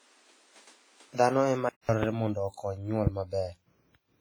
Dhano e ma dwarore mondo okony nyuol maber.